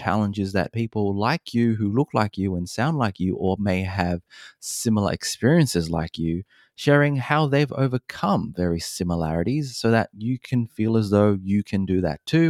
challenges that people like you, who look like you and sound like you, or may have similar experiences like you, sharing how they've overcome very similarities so that you can feel as though you can do that too.